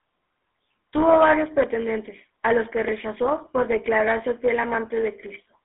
Tuvo varios pretendientes, a los que rechazó por declararse fiel amante de Cristo.